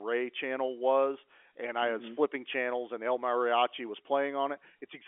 Rey channel was, and I mm-hmm. was flipping channels, and El Mariachi was playing on it, it's